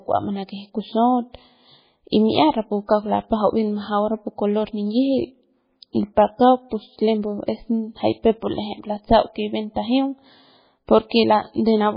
kua manakeje kusuot y mi'ia kauk rapu lapajau bien majau rapu color ninyijil y pakauk pus lembu jay peuk pu l'eje latsau jay bien tajeung porque de napu